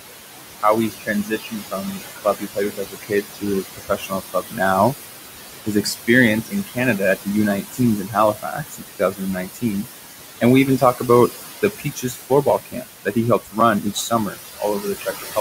how he's transitioned from the club he played with as a kid to his professional club now, his experience in Canada at the U19s in Halifax in 2019, and we even talk about the Peaches floorball camp that he helps run each summer all over the Czech